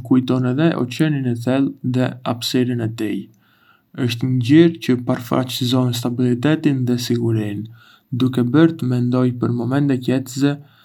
kujton oqeanin e thellë dhe hapësirën e tij. Është një ngjyrë çë përfaçëson stabilitetin dhe sigurinë, duke bërë të mendoj për momente qetësie